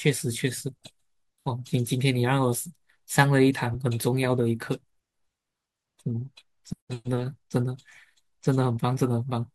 确实确实。哦，今今天你让我上了一堂很重要的一课。嗯。真的，真的，真的很棒，真的很棒。